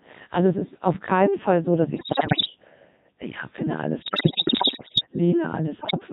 Also es ist auf keinen Fall so, dass ich sage, ich ja, finde alles blöd oder lehne alles ab,